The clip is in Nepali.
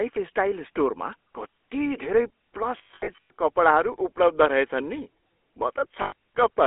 लाइफस्टाइल स्टोरमा कति धेरै प्लस साइजका कपडाहरू उपलब्ध रहेछन् नि। म त छक्क